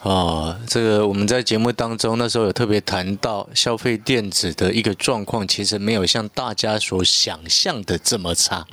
啊，这个我们在节目当中那时候有特别谈到消费电子的一个状况，其实没有像大家所想象的这么差。